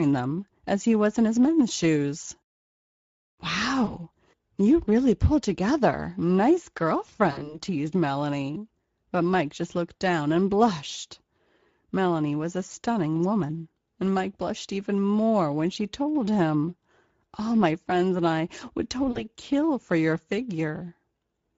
them as he was in his men's shoes. Wow, you really pull together. Nice girlfriend, teased Melanie. But Mike just looked down and blushed. Melanie was a stunning woman, and Mike blushed even more when she told him, All my friends and I would totally kill for your figure.